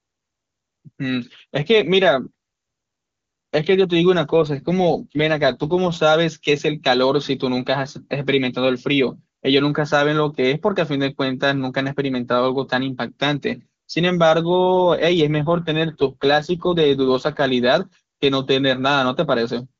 Mm, Es que, mira, es que yo te digo una cosa, es como, ven acá, ¿tú cómo sabes qué es el calor si tú nunca has experimentado el frío? Ellos nunca saben lo que es porque a fin de cuentas nunca han experimentado algo tan impactante. Sin embargo, hey, es mejor tener tus clásicos de dudosa calidad que no tener nada, ¿no te parece?